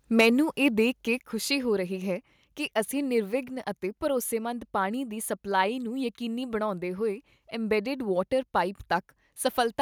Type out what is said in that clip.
ਮੈਨੂੰ ਇਹ ਦੇਖ ਕੇ ਖੁਸ਼ੀ ਹੋ ਰਹੀ ਹੈ ਕੀ ਅਸੀਂ ਨਿਰਵਿਘਨ ਅਤੇ ਭਰੋਸੇਮੰਦ ਪਾਣੀ ਦੀ ਸਪਲਾਈ ਨੂੰ ਯਕੀਨੀ ਬਣਾਉਂਦੇ ਹੋਏ, ਏਮਬੈਡਡ ਵਾਟਰ ਪਾਈਪ ਤੱਕ